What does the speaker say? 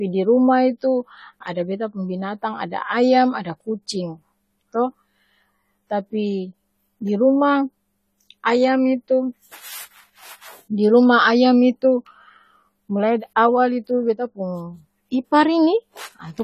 di ruma itu ada beta pung binatang ada ayam, ada kucing to, tapi, di ruma, ayam itu di ruma, ayam itu mulai dar awal itu beta pung ipar ini antua